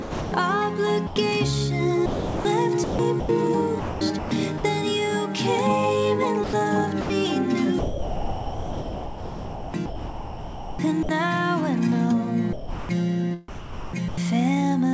and now I know